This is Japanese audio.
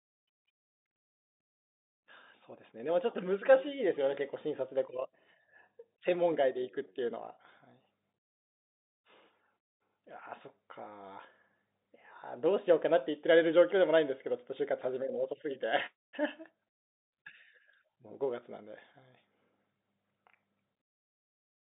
そうですね。でもちょっと難しいですよね。結構、診察でこう、専門外で行くっていうのは。はい。ああ、そっか。やーどうしようかなって言ってられる状況でもないんですけど、ちょっと就活始めるの遅すぎて。もう5月なんで。はい、